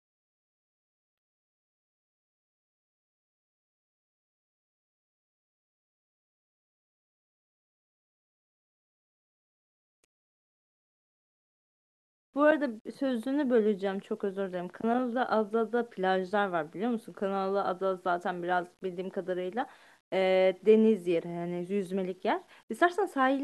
Bu arada sözünü böleceğim çok özür dilerim. Kanalı'da adada plajlar var biliyor musun? Kanalı ada zaten biraz bildiğim kadarıyla e, deniz yeri yani yüzmelik yer. İstersen sahilinde